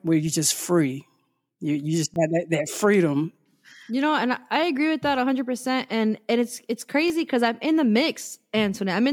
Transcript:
where you're just free. You you just have that, that freedom. You know, and I agree with that 100%. And and it's it's crazy because I'm in the mix, Antoinette. I'm in